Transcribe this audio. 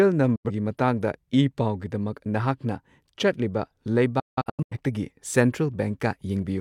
ꯅꯝꯕꯔꯒꯤ ꯃꯇꯥꯡꯗ ꯏ ꯄꯥꯎꯒꯤꯗꯃꯛ ꯅꯍꯥꯛꯅ ꯆꯠꯂꯤꯕ ꯂꯩꯕꯥꯛ ꯑꯃꯍꯦꯛꯇꯒꯤ ꯁꯦꯟꯇ꯭ꯔꯦꯜ ꯕꯦꯡꯛꯀ ꯌꯦꯡꯕꯤꯌꯨ꯫